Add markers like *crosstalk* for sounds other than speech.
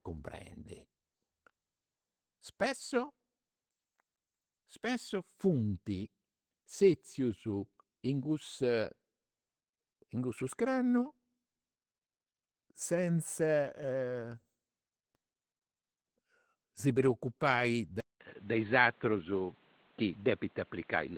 cumprendi. Spesso, spesso funt *unintelligible* in cussa, in cussu scranno senza *hesitation* si preocupai de de is aterus chi depint aplicai i'